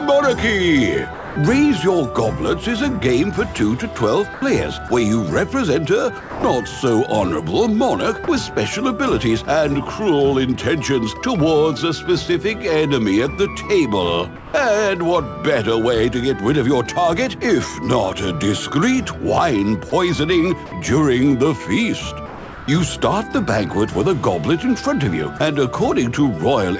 monarchy. Raise Your Goblets is a game for 2 to 12 players where you represent a not-so-honourable monarch with special abilities and cruel intentions towards a specific enemy at the table. And what better way to get rid of your target if not a discreet wine poisoning during the feast? You start the banquet with a goblet in front of you, and according to royal